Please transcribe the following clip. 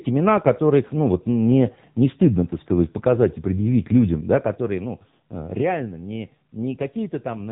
имена, которых, ну, вот не, не стыдно, так сказать, показать и предъявить людям, да, которые, ну, э, реально не, не какие-то там,